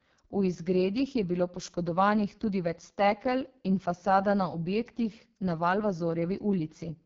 V izgredih je bilo poškodovanih tudi več stekel in fasada na objektih na Valvazorjevi ulici.